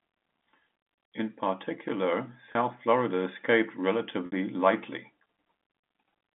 In particular, South Florida escaped relatively lightly.